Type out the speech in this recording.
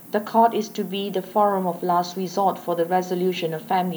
the court is to be the forum of last resort for the resolution of family